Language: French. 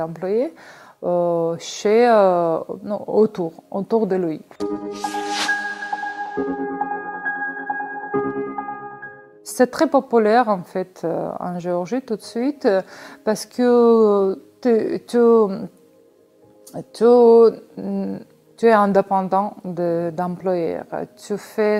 employés euh, chez, euh, autour, autour de lui. C'est très populaire en fait euh, en Géorgie tout de suite parce que tu, tu, tu, es indépendant d'employeur. tu fais